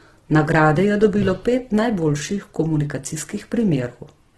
Nagrade je dobilo pet najboljših komunikacijskih primerov.